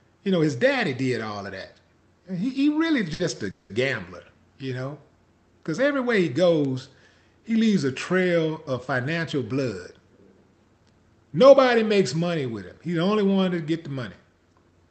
you know his daddy did all of that. He he really just a gambler. You know, because everywhere he goes, he leaves a trail of financial blood. Nobody makes money with him. He's the only one to get the money.